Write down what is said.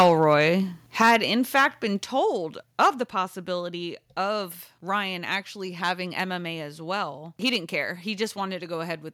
McElroy, had in fact been told of the possibility of Ryan actually having MMA as well. He didn't care. He just wanted to go ahead with